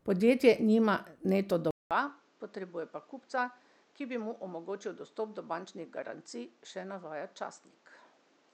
Podjetje nima neto dolga, potrebuje pa kupca, ki bi mu omogočil dostop do bančnih garancij, še navaja časnik.